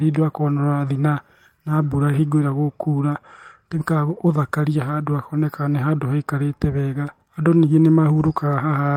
ndũgakorwo wa nĩũrathiĩ na na mbura hingo ĩrĩa gũkuura. Twĩkaga gũthakaria handũ hakonekaga nĩ handũ haikarĩte wega. Andũ ningĩ nimahurũkaga haha